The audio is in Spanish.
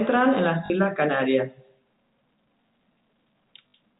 en las Islas Canarias.